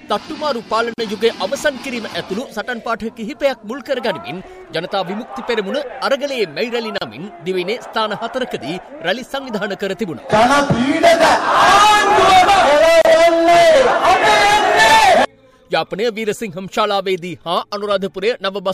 තට්ටුමාරු පාලන යුගයේ අවසන් කිරීම ඇතුළු සටන් පාඨ කිහිපයක් මුල් කර ගනිමින් ජනතා විමුක්ති පෙරමුණ අරගලයේ මෙයි රැලි නමින් දිවයිනේ ස්ථාන හතරකදී රැලි සංවිධාන කර තිබුණා. ජන පීඩක ආණ්ඩුවම අධ්‍යාපනය වීරසිංහම් ශාලාවේදී හා අනුරාධපුරය නව